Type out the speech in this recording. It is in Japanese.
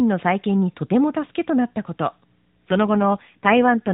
院の再建にとても助けとなったこと、その後の台湾と